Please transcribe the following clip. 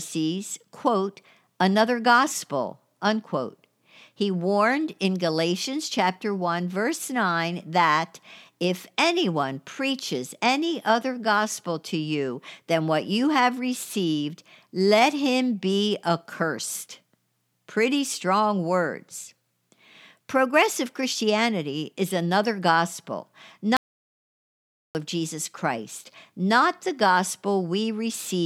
heresies, quote, another gospel, unquote. He warned in Galatians chapter 1 verse 9 that if anyone preaches any other gospel to you than what you have received, let him be accursed. Pretty strong words. Progressive Christianity is another gospel, not of Jesus Christ, not the gospel we received